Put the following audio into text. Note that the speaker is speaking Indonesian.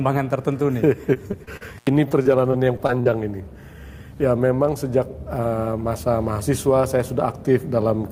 pertimbangan tertentu nih. ini perjalanan yang panjang ini. Ya memang sejak uh, masa mahasiswa saya sudah aktif dalam